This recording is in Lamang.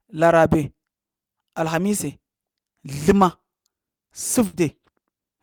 larabe, alhamise, zləma, səevde.